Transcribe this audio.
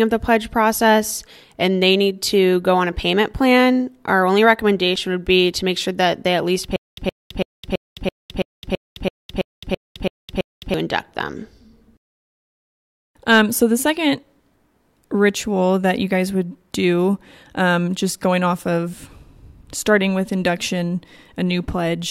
of the pledge process and they need to go on a payment plan, our only recommendation would be to make sure that they at least pay induct them. Um, so the second ritual that you guys would do, um, just going off of starting with induction, a new pledge.